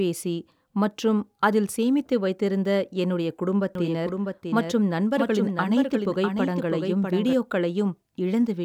தொலைபேசி மற்றும் அதில் சேமித்து வைத்திருந்த என்னுடைய குடும்பத்தினர் மற்றும் நண்பர்களின் அனைத்து புகைப்படங்களையும் வீடியோக்களையும் இழந்துவிட்டேன்.